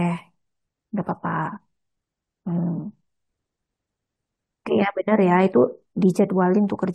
nggak apa-apa. Hmm. Oke ya benar ya itu dijadwalin tuh